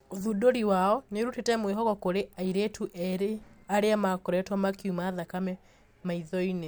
ũthundũri wao niurutite mwihoko kuri airitũ eri aria makoritwo makiuma thakame maithoini.